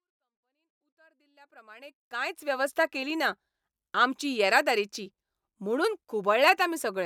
Tour कंपनीन उतर दिल्ल्या प्रमाणें कांयच वेवस्था केलिना आमची येरादारेची. म्हुणून खुबळ्ळ्यात आमी सगळे.